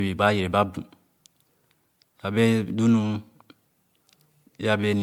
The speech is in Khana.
ba yere ba bu lo bee lu nu ee a bee